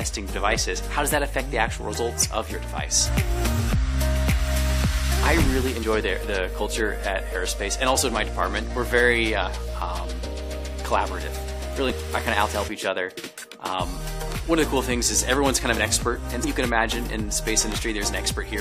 testing devices, how does that affect the actual results of your device? I really enjoy the, the culture at aerospace and also in my department. We're very uh, um, collaborative. Really are kind of out to help each other. Um, one of the cool things is everyone's kind of an expert in you can imagine in space industry. There's an expert here